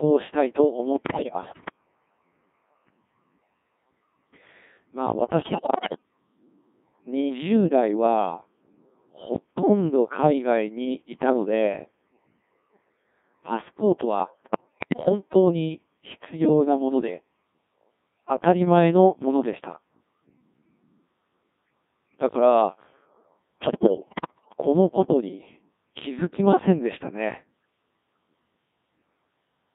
行したいと思っています。まあ私は20代はほとんど海外にいたのでパスポートは本当に必要なもので当たり前のものでした。だから、ちょっと、このことに気づきませんでしたね。